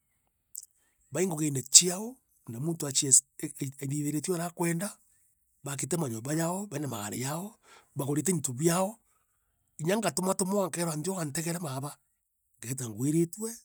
be ngugine ciao na muntu atithiritie urea akwenda baakite manyomba jao beria magari yao bagerite into biuo inya ngatumuatumura nkeerwa njo ugantegee baaba ngeeta ngwiritue